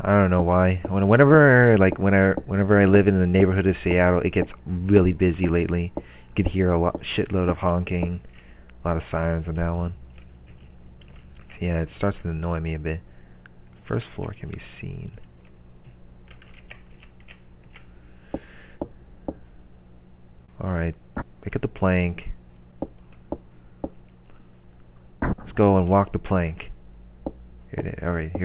I don't know why when whenever like whenever whenever I live in the neighborhood of Seattle, it gets really busy lately. You can hear a lot shitload of honking, a lot of sirens on that one. So yeah, it starts to annoy me a bit. First floor can be seen. All right, pick up the plank. Let's go and walk the plank. All right, here